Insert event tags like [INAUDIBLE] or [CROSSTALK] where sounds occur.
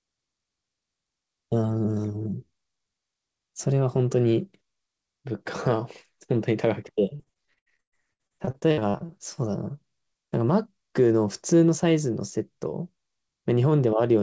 うーん。それは本当に物価は [LAUGHS] 本当に高くて。例えば、そうだな。なんかマックの普通のサイズのセット、まあ日本でもあるよう